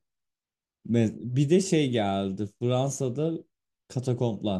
Me- Bir de şey geldi. Fransa'da katakomplar.